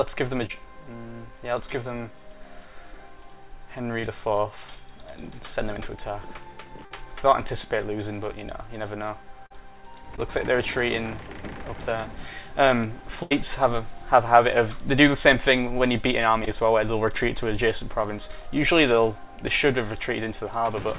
let's give them a... Mm, yeah, let's give them Henry the Fourth and send them into attack. I don't anticipate losing, but you know, you never know. Looks like they're retreating up there. Um, fleets have a have a habit of they do the same thing when you beat an army as well, where they'll retreat to an adjacent province. Usually they'll they should have retreated into the harbour, but